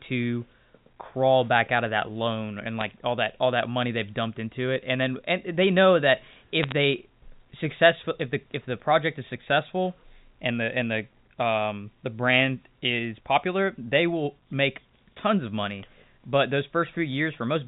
to crawl back out of that loan and like all that all that money they've dumped into it and then and they know that if they successful if the if the project is successful and the and the um, the brand is popular, they will make tons of money. But those first few years for most